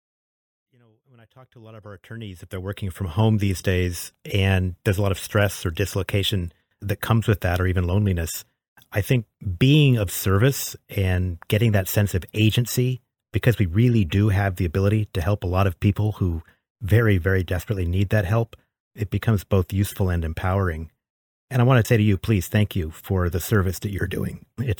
You know, when I talk to a lot of our attorneys, if they're working from home these days and there's a lot of stress or dislocation that comes with that, or even loneliness, I think being of service and getting that sense of agency, because we really do have the ability to help a lot of people who very, very desperately need that help, it becomes both useful and empowering. And I want to say to you, please, thank you for the service that you're doing. It's